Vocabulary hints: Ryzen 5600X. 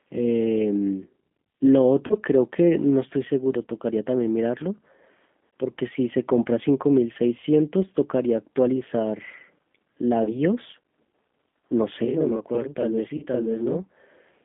Em, lo otro creo que no estoy seguro, tocaría también mirarlo. Porque si se compra cinco mil seiscientos tocaría actualizar la BIOS. No sé, no me acuerdo, tal vez sí, tal vez no.